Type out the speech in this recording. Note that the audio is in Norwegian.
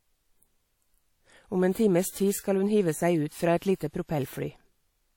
Om en times tid skal hun hive seg ut fra et lite propellfly.